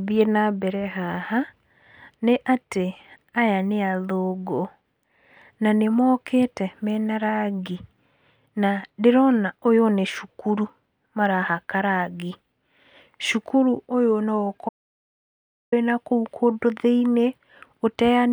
na mbere haha, nĩ atĩ aya nĩ athũngũ na nĩ mokĩte mena rangi, na ndĩrona ũyũ nĩ cukuru marahaka rangi. Cukuru ũyũ no ũkore wĩna kũu kũndũ thĩiniĩ,